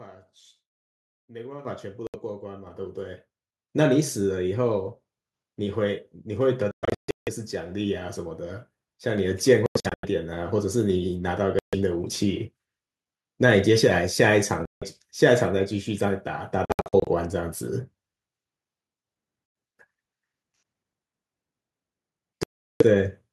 法没办法全部过关嘛，对不对？那你死了以后，你会你会得到一些就是奖励啊什么的，像你的剑会强一点啊，或者是你拿到一个新的武器，那你接下来下一场下一场再继续再打，打到破关这样子。对对，